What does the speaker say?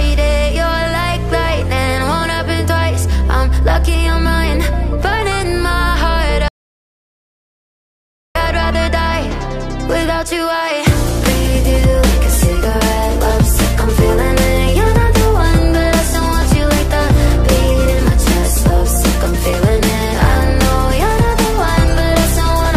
Do you I